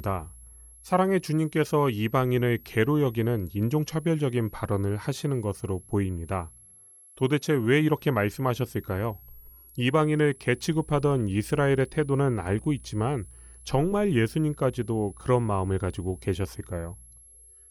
사랑의 주님께서 이방인을 개로 여기는 인종차별적인 발언을 하시는 것으로 보입니다. 도대체 왜 이렇게 말씀하셨을까요? 이방인을 개취급하던 이스라엘의 태도는 알고 있지만 정말 예수님까지도 그런 마음을 가지고 계셨을까요?